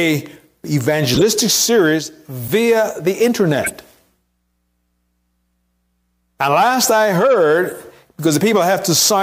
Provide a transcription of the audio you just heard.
a evangelistic series via the internet. And last I heard, because the people have to sign